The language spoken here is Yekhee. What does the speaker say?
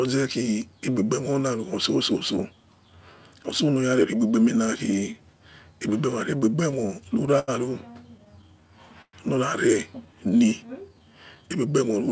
loze aigbe bemo laru ososo ososo noya re lugbe gbe mo vare pie rakha aigbe bemo lura ru